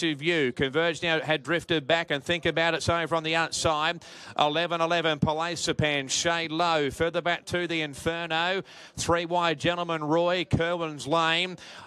of you. Converged now had drifted back and think about it. So from the outside, 11 11, Palacepan, shade Low. Further back to the Inferno. Three wide gentleman Roy, Kerwin's Lane.